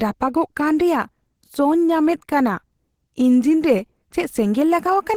ᱨᱟᱯᱟᱜᱚᱜ ᱠᱟᱱ ᱨᱮᱭᱟᱜ ᱥᱚᱧ ᱧᱟᱢᱮᱫᱟ ᱠᱟᱱᱟ ᱾ ᱤᱧᱡᱤᱱ ᱨᱮ ᱪᱮᱫ ᱥᱮᱸᱜᱮᱸᱞ ᱞᱟᱜᱟᱣ ᱟᱠᱟᱱᱟ